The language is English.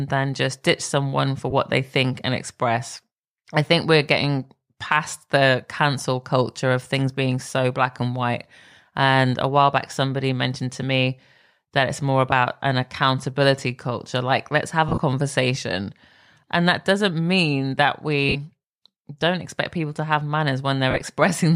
than just ditch someone for what they think and express. I think we're getting past the cancel culture of things being so black and white. And a while back, somebody mentioned to me that it's more about an accountability culture. Like, let's have a conversation. And that doesn't mean that we don't expect people to have manners when they're expressing